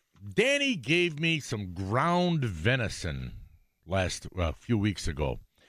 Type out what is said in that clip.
Danny gave me some ground venison last a uh, few weeks ago,